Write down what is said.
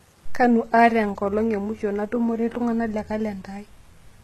kanu aata enkolong e mwisho natumore iltungana te kalenda aai